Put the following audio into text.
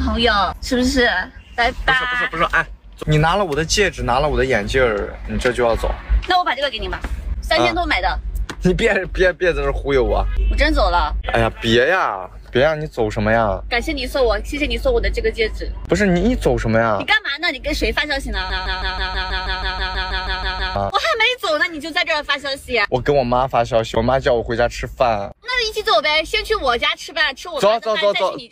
朋友，是不是？拜拜。不是不是不是，哎，你拿了我的戒指，拿了我的眼镜你这就要走？那我把这个给你吧，三千多买的。你别别别在这忽悠我，我真走了。哎呀，别呀，别呀，你走什么呀？感谢你送我，谢谢你送我的这个戒指。不是你走什么呀？你干嘛呢？你跟谁发消息呢？嘛？我还没走呢，你就在这发消息。我跟我妈发消息，我妈叫我回家吃饭。那一起走呗，先去我家吃饭，吃我妈的饭，再去你